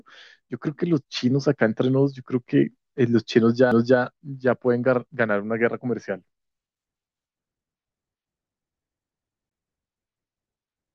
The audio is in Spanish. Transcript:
Yo creo que los chinos acá entre nos, yo creo que eh, los chinos ya, ya pueden gar- ganar una guerra comercial.